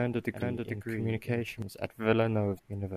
and earned a degree in communications at Villanova